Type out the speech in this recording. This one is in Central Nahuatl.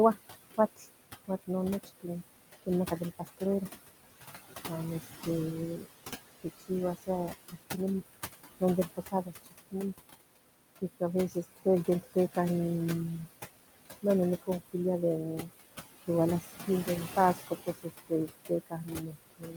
naguatl non nochi de pastorela tichigua chaktinemi in posadas wan aveces inteca icon kilos in pazco inteca in